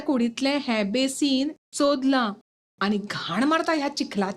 कुडींतलें हें बेसीन चोंदलां आनी घाण मारता ह्या चिखलाची.